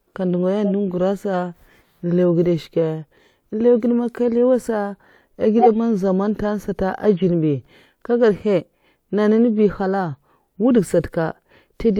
nga ndung'ngaya ndon gra sa nlèw ngèd azna nshka, nlèw ngèd man nka nlèwwa sa èh gèda man zamman ntanta sata n ndjèn bi nkagèd nhaiii nyè nan ba èh nhyalla wudga sata ntè